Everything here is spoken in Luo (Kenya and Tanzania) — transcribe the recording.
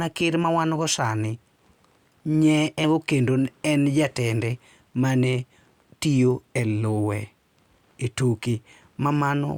ker ma wan go sani, ne en go kendo ne en jatende manetiyo eluwe etoke mamano